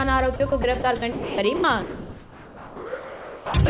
आरोपियों को गिरफ्तार करने की करी मांग